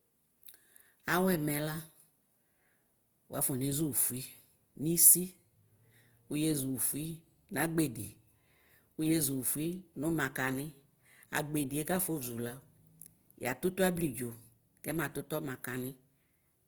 Aw ɛmɛ la wafɔ nezʋ fʋfʋi nisi wʋyezʋ fʋfʋi nagbedɩ wʋyezʋ fʋfɩ nʋ makanɩ agbedɩe kafɔ zʋla yatʋtɔ ablidzo kɛma tʋtɔ makanɩ